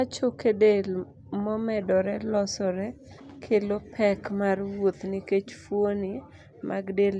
choke del momedore losore kelo pek mar wuoth nikech fuoni mag del